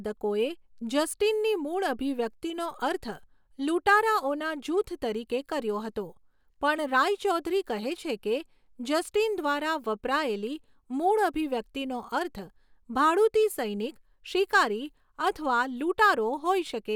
અનુવાદકોએ જસ્ટિનની મૂળ અભિવ્યક્તિનો અર્થ લૂંટારાઓના જૂથ તરીકે કર્યો હતો પણ રાયચૌધરી કહે છે કે, જસ્ટિન દ્વારા વપરાયેલી મૂળ અભિવ્યક્તિનો અર્થ ભાડૂતી સૈનિક, શિકારી અથવા લૂંટારો હોઈ શકે